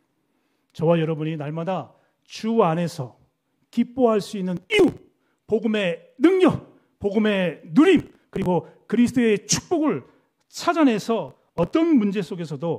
저와 여러분이 날마다 주 안에서 기뻐할 수 있는 이유, 복음의 능력, 복음의 누림, 그리고 그리스도의 축복을 찾아내서 어떤 문제 속에서도